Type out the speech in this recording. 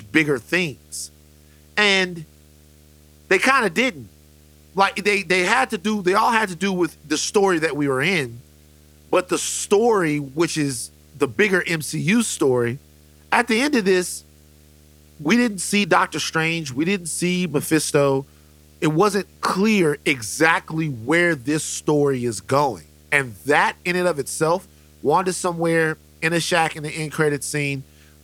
bigger things. And they kind of didn't. Like they they had to do, they all had to do with the story that we were in. But the story, which is the bigger MCU story, at the end of this, we didn't see Doctor Strange, we didn't see Mephisto. It wasn't clear exactly where this story is going. And that in and of itself wanted somewhere in a shack in the end credit scene.